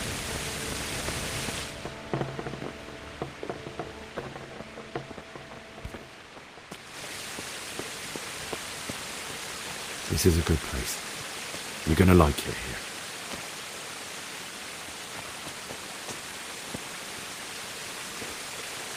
This is a good place. You're gonna like it here.